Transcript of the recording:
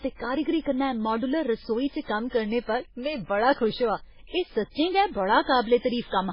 ते कारीगिरी कन्नै माड्यूलर रसौई च कम्म करने पर में बड़ा खुश होआ। एह् सच्चें गै बड़ा काबले तरीफ कम्म